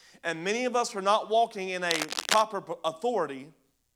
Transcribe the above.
And many of us are not walking in a proper authority